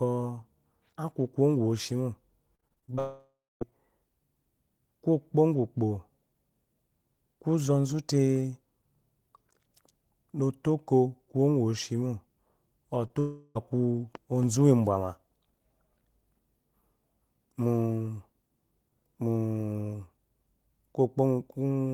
aku kuwo ngwu woshi mo gba kwokpo ngwu ukpo ku zozu fe. lo to oko kuwo agwu woshimo, ɔfe aku onzu uwu bwama. mui mu kusukpo